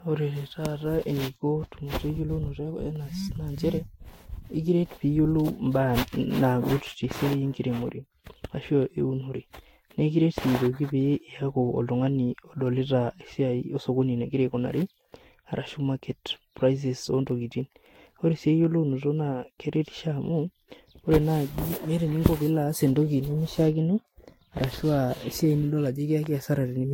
Ore taata ntumot eyiolounoto ena siai naa nchere, ekiret pee iyiolou mbaa nagut tesiai enkiremore ashua eunore. Naa ekiret sii pee iyaku oltungani odolita esiai osokoni enegira aikunari arashu market prices ontokiting. Ore eyiolounoto naa keretisho amu ,meeta eninko pee ilo aas entoki nimishaakino ashu esiai nidol ajo ekiyaki asara